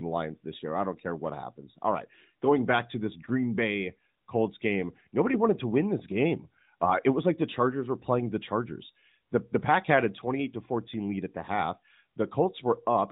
the Lions this year. I don't care what happens. All right, going back to this Green Bay Colts game, nobody wanted to win this game. Uh, it was like the Chargers were playing the Chargers. The the pack had a 28 to 14 lead at the half the Colts were up